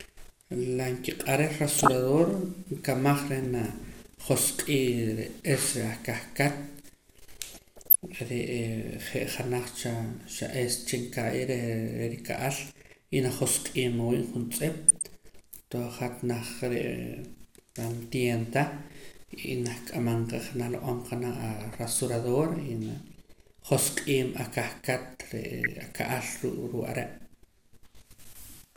Laa nkiq'ar reh rasuradoora nkamaj reh najosq'ii re' is reh akahkat re'ee je' janaj cha xa ischa nka'ya ree re' rika'al y najosq'iim awiib' juntz'ip ntoo hat naaj re' pan tieenta y naj k'amanqaj naj loq'omqa janaj aarasuradoora y najosq'iim akahkat re'ee aka'al ruu' ruu' are'